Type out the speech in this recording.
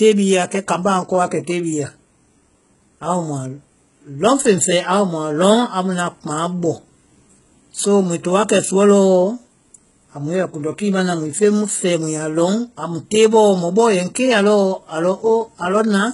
tée bhii ya kɛ kambá a ŋ kɔ wa kɛ tée bhii ya. Ámu muã lɔŋfeŋ fɛɛ amu muã lɔŋ, amu na kpahã bɔ, so muĩ to wa kɛ suɔ lɔɔ amu i bɛ kuŋndɔ kii mana muĩ feŋ mu fɛɛ mu yaa lɔŋ, amu tée bɔɔ mɔ bɔɔ yɛ ŋ kee ya lɔɔ alɔ o alɔ na